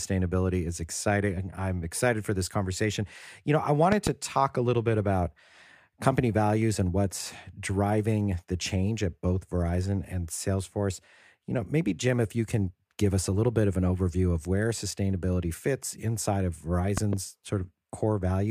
sustainability is exciting. I'm excited for this conversation. You know, I wanted to talk a little bit about company values and what's driving the change at both Verizon and Salesforce. You know, maybe Jim, if you can give us a little bit of an overview of where sustainability fits inside of Verizon's sort of core values